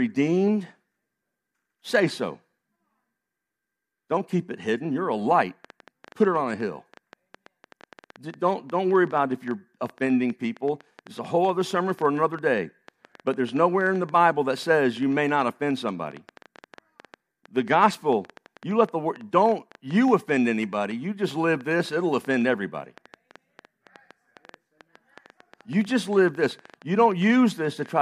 redeemed, say so. Don't keep it hidden. You're a light, put it on a hill. Don't, don't worry about if you're offending people. It's a whole other sermon for another day. But there's nowhere in the Bible that says you may not offend somebody. The gospel, you let the word, don't you offend anybody. You just live this, it'll offend everybody. You just live this. You don't use this to try